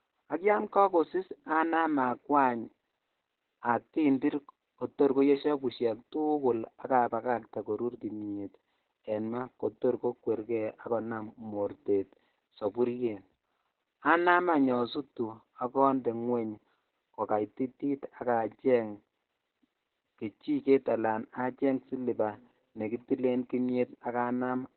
akiyan kakosis anaam akwany atindir kotor koyeisho bushek tugul akapakakte korur kimyet en maa kotor kokwergei akonam mortet sapuriet anaam anyun asutu akande ng'weny kokaititit akacheng' kichiket anan acheng' silipa nekitilen kimyet akanaam